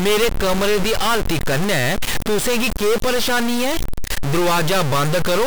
मेरे कमरे दी हालती कन्नै तुसें गी केह् परेशानी ऐ? दरोआजा बंद करो